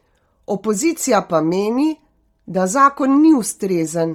Opozicija pa meni, da zakon ni ustrezen.